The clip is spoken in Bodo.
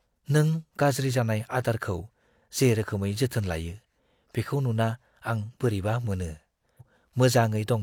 नों गाज्रि जानाय आदारखौ जे रोखोमै जोथोन लायो, बेखौ नुना आं बोरैबा मोनो। मोजाङै दं